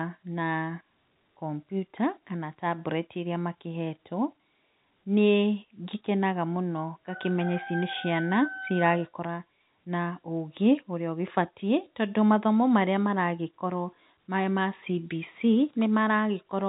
na kompiuta kana na tablet ĩrĩa makĩhetwo nĩngĩkenaga mũno ngakĩmenya ici nĩciana ciragĩkũra na ũgĩ ũrĩa ũgĩbatiĩ tondũ, mathamo marĩa maragĩkoro mema cibici nĩ maragĩkorwo